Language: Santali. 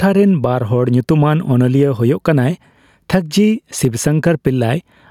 ᱨᱮᱱ ᱵᱟᱨ ᱦᱚᱲ ᱧᱩᱛᱩᱢᱟᱱ ᱚᱱᱚᱞᱤᱭᱟᱹ ᱦᱳᱭᱳᱜ ᱠᱟᱱᱟᱭ ᱛᱷᱟᱠᱡᱤ ᱥᱤᱵᱥᱚᱝᱠᱚᱨ ᱯᱤᱞᱞᱟᱭ